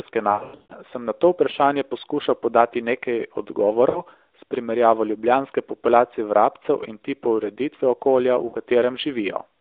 naloge sem na to vprašanje poskušal podati nekaj odgovorov s primerjavo ljubljanske populacije vrabcev in tipov ureditve okolja, v katerem živijo.